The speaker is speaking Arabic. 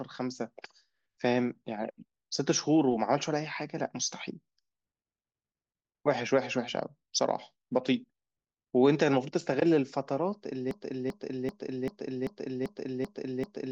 5 فاهم يعني ست شهور وما عملش ولا اي حاجه لا مستحيل وحش وحش وحش قوي بصراحه بطيء وانت المفروض تستغل الفترات اللي فتره